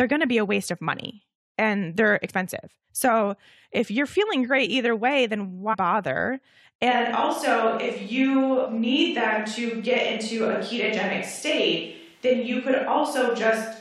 they're going to be a waste of money and they're expensive. So if you're feeling great either way, then why bother? And also, if you need them to get into a ketogenic state, then you could also just